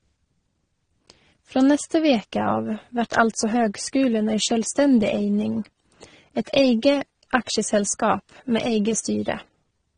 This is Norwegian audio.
Frå neste veke av vert altså høgskulen ei sjølvstendig eining, eit eige aksjeselskap med eige styre.